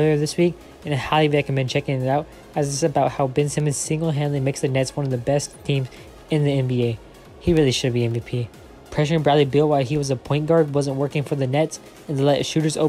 earlier this week and I highly recommend checking it out as it's about how Ben Simmons single-handedly makes the Nets one of the best teams in the NBA. He really should be MVP. Pressuring Bradley Beal while he was a point guard wasn't working for the Nets and they let shooters